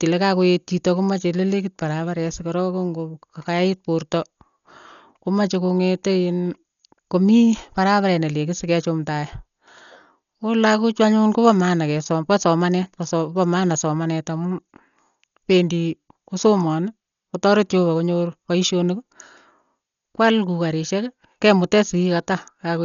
ile ka koeet chiito ko mache ole lekiit parapareet soko rook ko ng'o kayait poorto komache kongetei iin ko mii parapareet ne lekiit se ke chumndae, ko lakochu anyun ko pa maana ke pa kesom pa somanet pa so pa maana somaneet amu pendi kosomaan kotaret cheopa konyoor paishonik kwal kuu karishek, ke mutee sikiik kata, ka